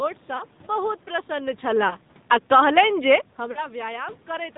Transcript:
रिपोर्टसँ बहुत प्रसन्न छलाह आ कहलनि जे हमरा व्यायाम करैत